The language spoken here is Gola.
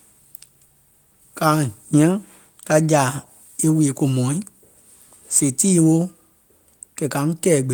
kauŋ hiȧŋ, ka jȧȧ e wùìyè ko hmɔ̀ɔ̀iŋ, sèè tii yeweo kɛ̀ kȧuŋ kɛ̀ɛ̀